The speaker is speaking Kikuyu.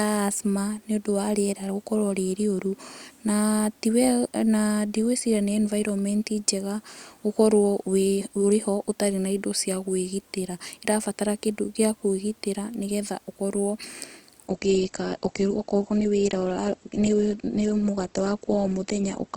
ya asthma nĩ ũndũ wa rĩera gũkorwo rĩ rĩũru, na ndigwĩciria nĩ environment njega gũkorwo uri ho ũtarĩ na indo cia kwĩgitira. Ũrabatara kĩndũ gĩa kwĩgitĩra nĩgetha ũkorwo, okorwo nĩ wĩra nĩ mũgate waku wa o mũthenya